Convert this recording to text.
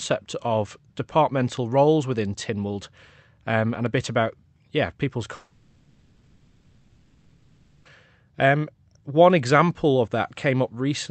concept of departmental roles within Tynwald um, and a bit about yeah people's Um, one example of that came up recently.